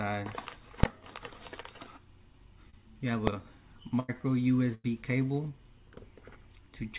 You have a micro USB cable to